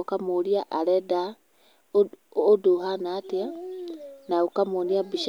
ũkamũria arenda ũndũ ũhana atĩa na ũkamuonia mbica